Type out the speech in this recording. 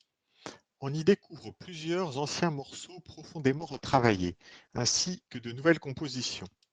On y découvre plusieurs anciens morceaux profondément retravaillés, ainsi que de nouvelles compositions.